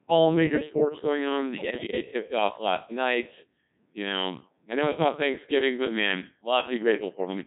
all major sports going on. The NBA tipped off last night. You know, I know it's not Thanksgiving, but man, a lot to be grateful for. Let me